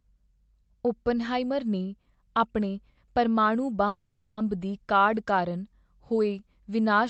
Oppenheimer ਨੇ ਆਪਣੇ ਪਰਮਾਣੂ ਬੰਬ ਦੀ ਕਾਢ ਕਾਰਨ ਹੋਏ ਵਿਨਾਸ਼